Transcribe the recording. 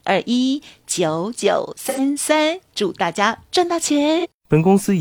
二一九九三三。祝大家赚大钱！本公司以